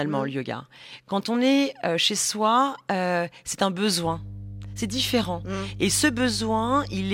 finalement mm. le yoga. Quand on est euh, chez soi, euh, c'est un besoin. C'est différent. Mm. Et ce besoin, il